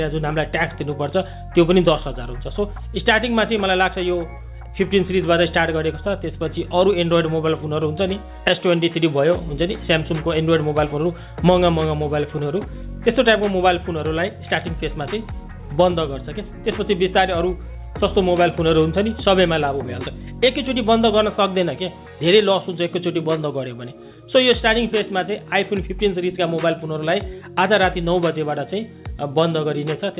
जुन हामीलाई ट्याक्स दिनुपर्छ त्यो पनि दस हजार हुन्छ सो स्टार्टिङमा चाहिँ मलाई लाग्छ यो फिफ्टिन सिरिजबाट स्टार्ट गरेको छ त्यसपछि अरू एन्ड्रोइड मोबाइल फोनहरू हुन्छ नि एस ट्वेन्टी थ्री भयो हुन्छ नि स्यामसङको एन्ड्रोइड मोबाइल फोनहरू महँगा महँगा मोबाइल फोनहरू त्यस्तो टाइपको मोबाइल फोनहरूलाई स्टार्टिङ फेजमा चाहिँ बन्द गर्छ क्या त्यसपछि बिस्तारै अरू सस्तो मोबाइल फोनहरू हुन्छ नि सबैमा लाभ भइहाल्छ एकैचोटि बन्द गर्न सक्दैन क्या धेरै लस हुन्छ एकैचोटि बन्द गऱ्यो भने सो यो स्टार्टिङ फेजमा चाहिँ आइफोन फिफ्टिन सिरिजका मोबाइल फोनहरूलाई आज राति नौ बजेबाट चाहिँ बन्द गरिनेछ